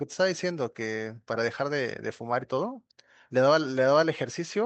que te estaba diciendo, que para dejar de, de fumar y todo, le daba, le daba al ejercicio